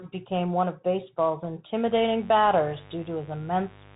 became one of baseball's intimidating batters due to his immense